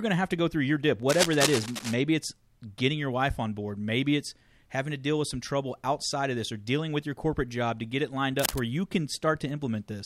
going to have to go through your dip, whatever that is. Maybe it's getting your wife on board. Maybe it's having to deal with some trouble outside of this or dealing with your corporate job to get it lined up to where you can start to implement this.